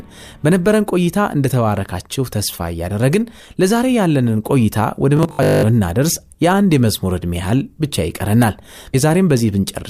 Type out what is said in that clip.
በነበረን ቆይታ እንደተባረካችሁ ተስፋ እያደረግን ለዛሬ ያለንን ቆይታ ወደ መቋጫው ልናደርስ የአንድ የመዝሙር ዕድሜ ያህል ብቻ ይቀረናል። የዛሬም በዚህ ብንጨርስም